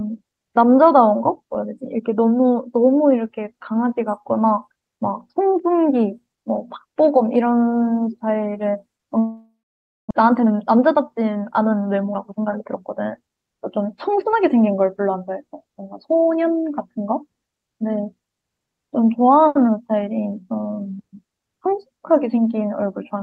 남자다운 거? 뭐라 해야 되지? 이렇게 너무, 너무 이렇게 강아지 같거나, 막, 송중기, 뭐, 박보검, 이런 스타일은 뭔가 나한테는 남자답진 않은 외모라고 생각이 들었거든. 그래서 좀 청순하게 생긴 걸 별로 안 좋아해서. 뭔가 소년 같은 거? 네, 좀 좋아하는 스타일이, 성숙하게 생긴 얼굴 좋아하는